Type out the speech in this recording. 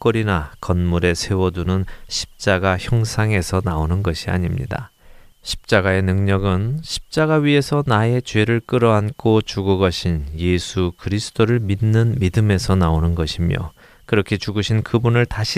금목걸이나 건물에 세워두는 십자가 형상에서 나오는 것이 아닙니다. 십자가의 능력은 십자가 위에서 나의 죄를 끌어안고 죽어가신 예수 그리스도를 믿는 믿음에서 나오는 것이며 그렇게 죽으신 그분을 다시